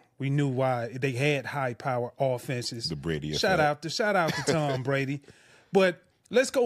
we knew why they had high power offenses. The Brady. Shout out to shout out to Tom Brady. But let's go